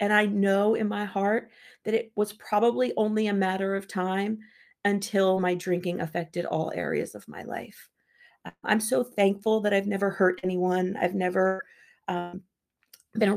And I know in my heart that it was probably only a matter of time until my drinking affected all areas of my life. Um, I'm so thankful that I've never hurt anyone. I've never um, been